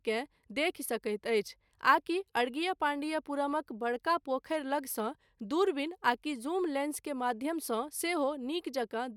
देखि सकैत अछि आकि अड़गियपांडियपुरमक बड़का पोखरि लगसँ दूरबीन आकि जूम लेंसक माध्यमसँ सेहो नीक जकाँ